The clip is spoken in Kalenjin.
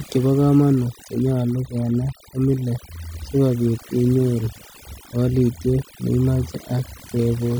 chebon komonut, konyolu kenai komie sikobit inyoru wolitiet neimoche ak kebos